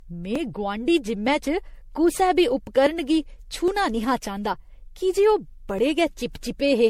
में गुआंढी जिम्मै च कुसै बी उपकरण गी छूह्ना निं हा चांह्दा की जे ओह् बड़े गै चिपचिपे हे